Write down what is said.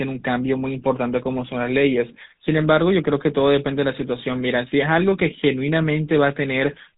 en un cambio muy importante como son las leyes. Sin embargo, yo creo que todo depende de la situación. Mira, si es algo que genuinamente va a tener